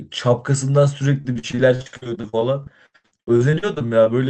şapkasından sürekli bir şeyler çıkıyordu falan. Özeniyordum ya böyle